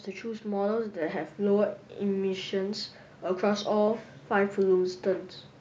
to choose models that have lower emissions across all five